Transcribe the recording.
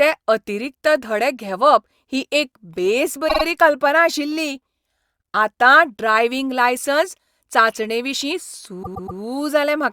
ते अतिरिक्त धडे घेवप ही एक बेसबरी कल्पना आशिल्ली ! आतां ड्रायव्हिंग लायसन्स चांचणेविशीं सू जालें